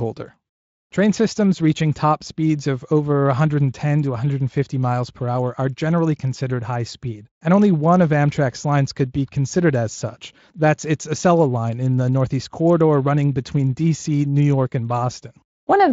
Train systems reaching top speeds of over 110 to 150 miles per hour are generally considered high speed, and only one of Amtrak's lines could be considered as such. That's its Acela line in the Northeast Corridor running between DC, New York, and Boston. One of